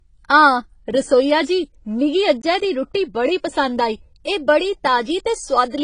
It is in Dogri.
हां, रसोइया जी, मिगी अज्जै दी रुट्टी बड़ी पसंद आई। एह् बड़ी ताजी ते सुआदली